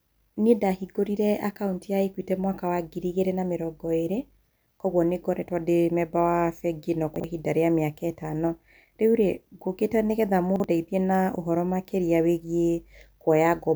Niĩ ndahingũrire akaunti ya Equity mwaka wa ngiri igĩrĩ na mĩrongo ĩrĩ, koguo nĩ ngoretwo ndĩ memba wa bengi ĩno kwa ihinda rĩa mĩaka ĩtano. Rĩu rĩĩ, ngũkĩte nĩgetha mũndaithie na ũhoro makĩria wĩgiĩ kũoya ngombo